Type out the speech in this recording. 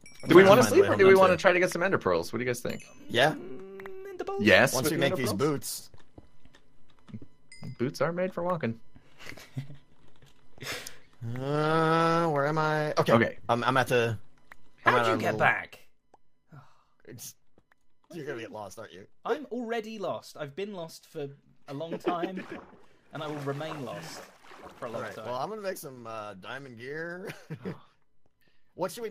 Do we want to sleep or do we want to try to get some ender pearls? What do you guys think? Um, yeah. Yes. Once we make these boots. Boots are made for walking. uh, where am I? Okay. Okay. I'm, I'm at the. How did you get little... back? It's, you're gonna get lost, aren't you? I'm already lost. I've been lost for a long time, and I will remain lost for a long time. Well, I'm gonna make some uh, diamond gear. Oh. what should we